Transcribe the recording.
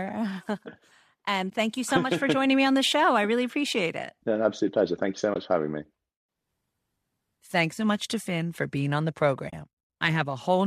there. and thank you so much for joining me on the show. I really appreciate it. Yeah, an absolute pleasure. Thank you so much for having me. Thanks so much to Finn for being on the program. I have a whole